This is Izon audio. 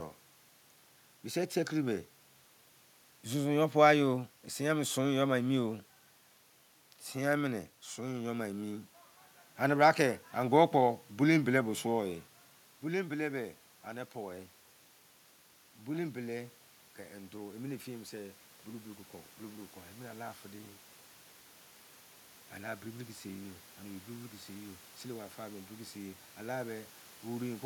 dou me-te tari me zuzu yor pua yo, dei ya mu sei yo emi o sun fo ma emi, emi bra ke an-go kpo bulu bele bo suo bulu bele beh enai powei bulu bele bulu ba tce fco, amene biri biri ke saimi oh, sele fa doh biri biri tca kei yo ala beh wuru